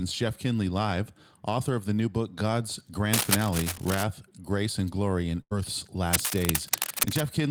Jeff Kinley Live, author of the new book God's Grand Finale Wrath, Grace, and Glory in Earth's Last Days. And Jeff